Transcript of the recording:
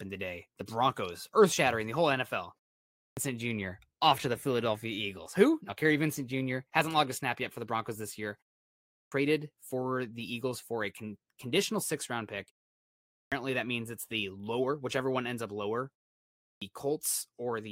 today: the Broncos, earth shattering the whole NFL. Vincent Jr. off to the Philadelphia Eagles. Who? Now, Kary Vincent Jr. hasn't logged a snap yet for the Broncos this year, traded for the Eagles for a con- conditional six round pick apparently, that means it's the lower, whichever one ends up lower the Colts or